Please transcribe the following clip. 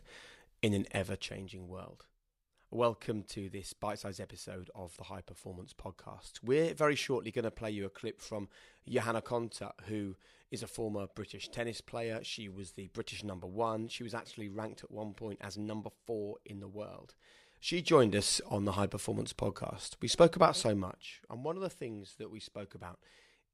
in an ever changing world. Welcome to this bite sized episode of the High Performance Podcast. We're very shortly going to play you a clip from Johanna Konta, who is a former British tennis player. She was the British number one. She was actually ranked at one point as number four in the world. She joined us on the High Performance Podcast. We spoke about so much, and one of the things that we spoke about